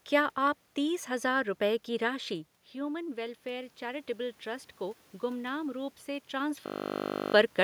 क्या आप तीस हज़ार रुपए की राशि ह्यूमन वेलफेयर चैरिटेबल ट्रस्ट को गुमनाम रूप से ट्रांसफ़र कर